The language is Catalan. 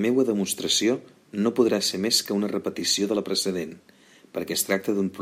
meua demostració no podrà ser més que una repetició de la precedent, perquè es tracta d'un